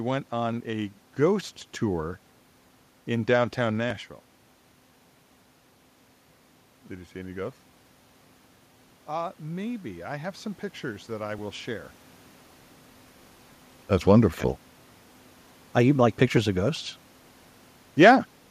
went on a ghost tour in downtown nashville hmm. did you see any ghosts uh, maybe i have some pictures that i will share that's wonderful are you like pictures of ghosts? Yeah.